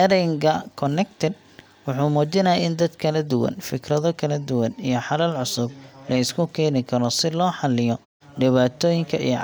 Erayga connected wuxuu muujinayaa in dad kala duwan, fikrado kala duwan, iyo xalal cusub la isku keeni karo si loo xalliyo dhibaatooyinka iyo